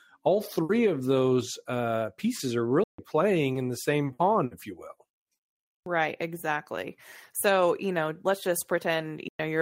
all three of those uh, pieces are really playing in the same pawn, if you will. Right, exactly. So, you know, let's just pretend, you know, you're